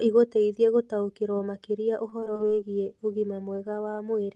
igũteithie gũtaũkĩrũo makĩria ũhoro wĩgiĩ ũgima mwega wa mwĩrĩ.